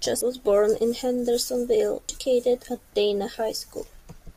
Justus was born in Hendersonville educated at Dana High School.